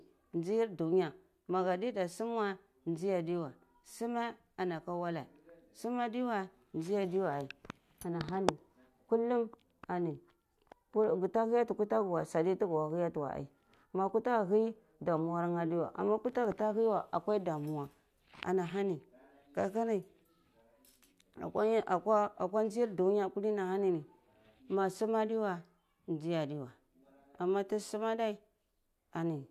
nzir dunya magadiyada sun uch nzai adewe suneh anaka wale sumeh adewa nzai adive ai ana hani gata hyeti kuta gwu weh sadi taga hyati weh ai ma kuta ga in ai damuwa adi weh ana ma kutega ta yi weh akwai damuwa anahana kasani akwa akwa akwa nzir dunya kuli ni a hani ni ma sumeh adiweh sumeh adi weh ana ti sumeh adeh ani.